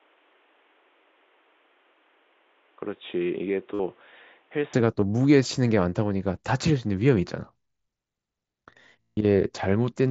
그렇지. 이게 또 헬스가 또 무게 치는 게 많다 보니까 다칠 수 있는 위험이 있잖아. 이게 잘못된